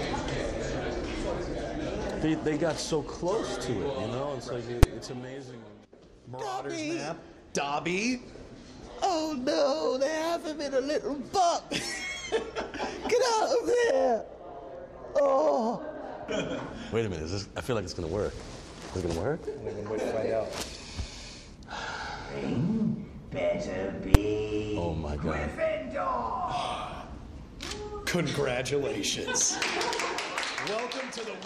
they, they got so close to it, you know? It's like, it's amazing. Dobby. map. Dobby. Oh no, they have him in a little box. Get out of there. Oh. Wait a minute, this, I feel like it's gonna work. Is it gonna work? We're gonna wait to find out. Better be. Oh my god. Gryffindor. Congratulations. Welcome to the